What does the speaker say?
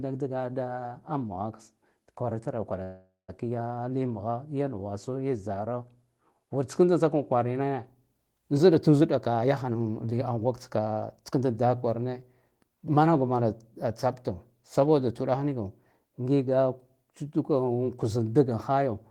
daga amghakas kwaratra kwara kiya limgha yi nughwasa yi zaro, wurtskanda zika kwarina zɗatru zɗaka yakhan li angwak tskan da tkwarane manamgaman tasfto saboda tu ɗakh niko ngiga tsuttukan kuzan ndagan khayo